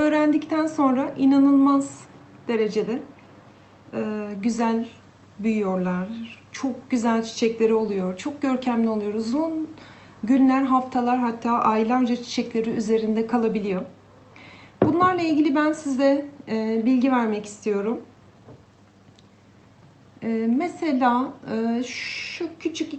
öğrendikten sonra inanılmaz derecede e, güzel büyüyorlar. Çok güzel çiçekleri oluyor. Çok görkemli oluyor. Uzun günler, haftalar hatta aylarca çiçekleri üzerinde kalabiliyor. Bunlarla ilgili ben size e, bilgi vermek istiyorum. E, mesela e, şu küçük